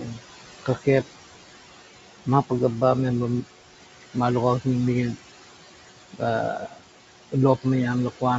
Kakep mapagap ba meba ma lukautmeng merie log maiam lakuan